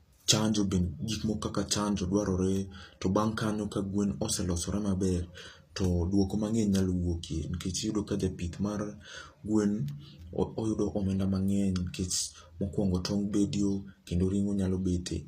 chanjo gik moko kaka chanjo bende dwarore, to bang' kanyo ka gwen oselosore maber to duoko mang'ey nyalo wuokie nikech iyudo ka japith mar gwen o oyudo omenda mang'eny nikech mokwongo tong' bedio kendo ring'o nyalo bete.